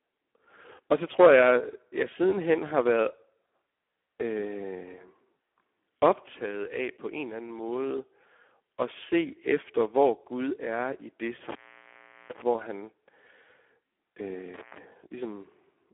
Og så tror jeg, jeg sidenhen har været øh, optaget af på en eller anden måde, øh, og se efter, hvor Gud er i det, som hvor han øh, ligesom